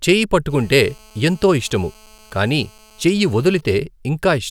చేయీ పట్టుకుంటే ఎంతో ఇస్టము కానీ చెయ్యీ వదులుతె ఇంకా